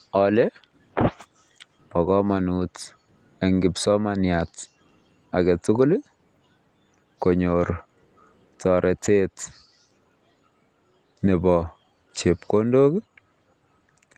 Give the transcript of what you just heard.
ole boy kamanut eng kipsomaniat agetugul iih konyor toretet nebo chepkondok